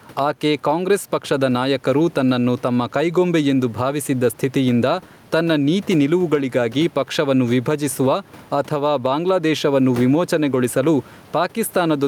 ಆಕೆ ಕಾಂಗ್ರೆಸ್ ಪಕ್ಷದ ನಾಯಕರು ತನ್ನನ್ನು ತಮ್ಮ ಕೈಗೊಂಬೆಯೆಂದು ಭಾವಿಸಿದ್ದ ಸ್ಥಿತಿಯಿಂದ ತನ್ನ ನೀತಿ ನಿಲುವುಗಳಿಗಾಗಿ ಪಕ್ಷವನ್ನು ವಿಭಜಿಸುವ ಅಥವಾ ಬಾಂಗ್ಲಾದೇಶವನ್ನು ವಿಮೋಚನೆಗೊಳಿಸಲು ಪಾಕಿಸ್ತಾನದೊಂದಿಗೆ